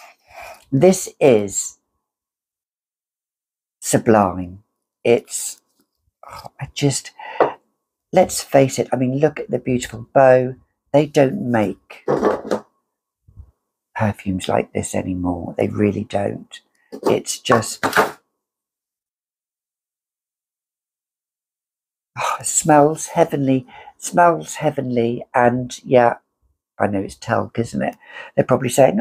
This is sublime. It's oh, I just let's face it. I mean, look at the beautiful bow. They don't make perfumes like this anymore. They really don't. It's just oh, it smells heavenly, smells heavenly, and yeah, I know it's talc, isn't it? They're probably saying,